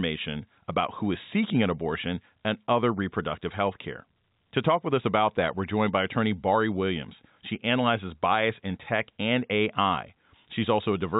information about who is seeking an abortion and other reproductive health care. To talk with us about that, we're joined by attorney Bari Williams. She analyzes bias in tech and AI. She's also a